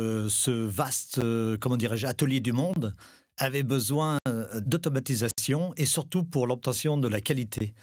ce vaste, comment dirais-je, atelier du monde avait besoin d'automatisation et surtout pour l'obtention de la qualité.